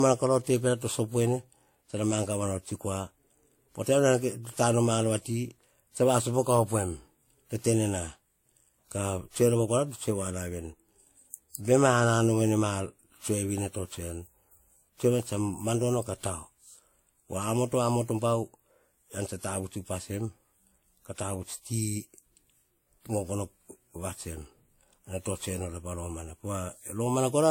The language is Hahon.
romana kora te peara to sopuenne tsara mangava nora tsi kua, po taim nan ta nom o ar vati, tsa va sopo ka opuem to te ne na. Ka tsue rova kora to tsue na veni, baim ma ana novenom, ar tsue vi nan tso tsue nu, tsue nan mandono ka tau. Po amoto, amoto bau yian tsa tavuts upas em? Ka tavuts ti, gon gono vats em. Nara to tsue nora pa romana. Po wa romana kora